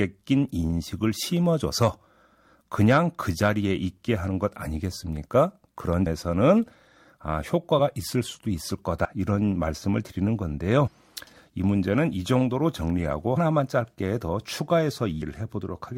인식을 심어줘서 그냥 그 자리에 있게 하는 것 아니겠습니까? 그런 점에서는 아, 효과가 있을 수도 있을 거다. 이런 말씀을 드리는 건데요. 이 문제는 이 정도로 정리하고 하나만 짧게 더 추가해서 이야기를 해보도록